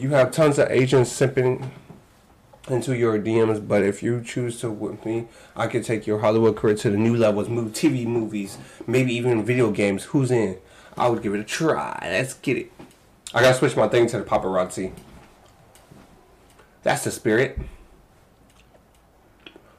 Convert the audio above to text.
you have tons of agents sipping into your DMs, but if you choose to with me, I could take your Hollywood career to the new levels, move TV movies, maybe even video games. Who's in? I would give it a try. Let's get it. I gotta switch my thing to the paparazzi. That's the spirit.